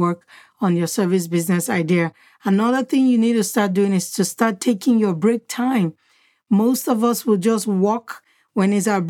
work on your service business idea. Another thing you need to start doing is to start taking your break time. Most of us will just walk when it's our